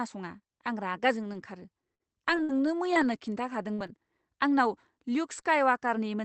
खोनास'ङा आं रागा जोंनो ओंखारो! आं नोंनो मैयानो खिन्थाखादोंमोन आंनाव ल्युक स्काइवाकारनि